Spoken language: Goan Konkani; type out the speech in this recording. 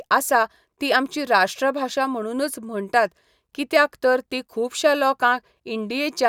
आसा ती आमची राष्ट्रभाषा म्हणूनच म्हणटात कित्याक तर ती खुबश्या लोकांक इंडियेच्या